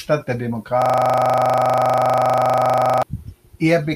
der Demokratischen eher